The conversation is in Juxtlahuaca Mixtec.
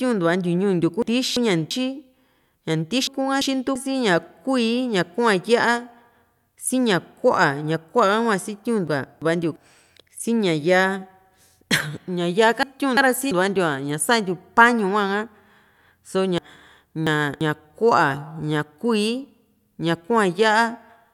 sitiuntuantiu ñuu ntiu kuu ña ndi´xi ña ndi´xi nduku´n ha si ña kuíí ña kua´n ya´a siña kuá ña ku´a hua sitiuntuva ntiuka siña yaa ña yaa kara sitiuntuantiu ña santiu pañu hua´ha só ñaa ña ku´a ña kuíí ña kua´n ya´a